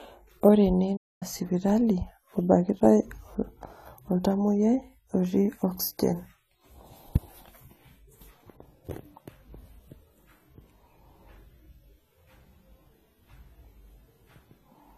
ore ene sipitali, obakitae oltamoyiai otii oxygen.